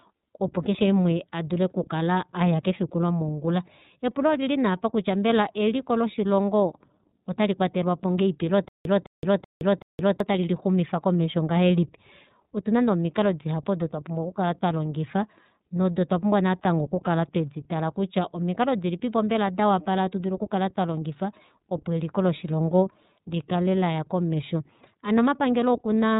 opo keshe umwe adule oku kala aya kefiku lomongula epulo olili nee apa kutya mbela eliko loshilongo ota likwatelwapo ngahelipi ile otalii ota lilixumifa komesho ngahelipi otuna nee omikalo dihapu odo twapumbwa okukala twalongifa nodo twapumbwa natango oku kala tweditala kuya omikalo dilipipo ndawapala hatu dulu oku kala twalongifa opo eliko loshilongo likale laya komesho hano omapangelo okuna